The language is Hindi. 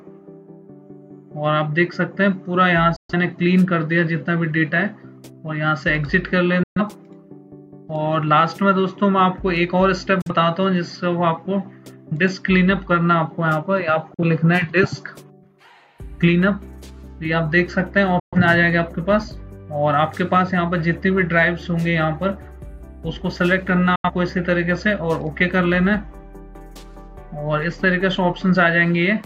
और आप देख सकते हैं पूरा यहाँ से मैंने क्लीन कर दिया जितना भी डेटा है और यहाँ से एग्जिट कर लेना आप और लास्ट में दोस्तों मैं आपको एक और स्टेप बताता हूँ जिससे वो आपको डिस्क क्लीनअप करना आपको यहाँ पर आपको लिखना है डिस्क क्लीनअप ये आप देख सकते हैं ऑप्शन आ जाएगा आपके पास और आपके पास यहाँ पर जितने भी ड्राइव्स होंगे यहाँ पर उसको सेलेक्ट करना आपको इसी तरीके से और ओके कर लेना है और इस तरीके से ऑप्शंस आ जाएंगे ये